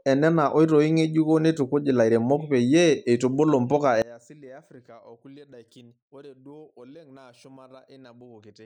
enena oitoi ng'ejuko neitukuj ilairemok peyie eitubulu mpuka easili eafrika oo kulie daikin. Ore duo oleng naa shumata eina buku kiti.